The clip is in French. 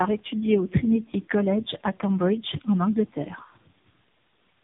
étudier au Trinity College à Cambridge en Angleterre.